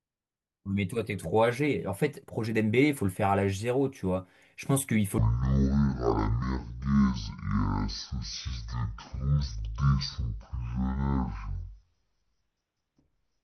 Oui, Mais toi, t'es trop âgé. En fait, projet Dembélé, il faut le faire à l'âge zéro, tu vois. Je pense qu'il faut le nourrir à la merguez et à la saucisse de Toulouse dès son plus jeune âge.